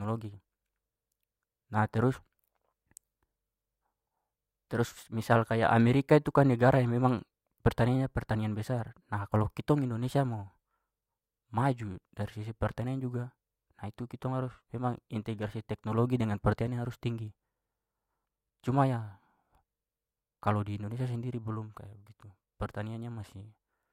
teknologi. Nah, terus- terus misal kayak amerika itu kan negara yang memang pertaniannya pertanian besar, nah, kalau kitong indonesia mo maju dari sisi pertanian juga ha itu kitong harus memang integrasi teknologi dengan pertanian ni harus tinggi. Cuma ya kalau di indonesia sendiri belum kayak begitu, pertaniannya masih.